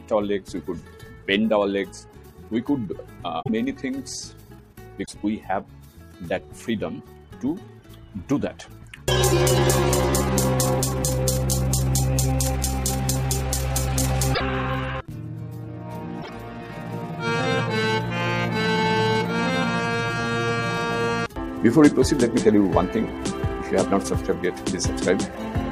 lift our legs we could bend our legs we could uh, many things we have that freedom to do that before we proceed, let me tell you one thing. If you have not subscribed yet, please subscribe. It